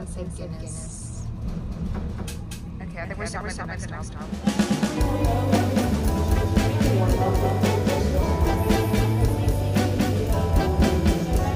thing said Guinness. Okay, I think we're stopping at the next stop.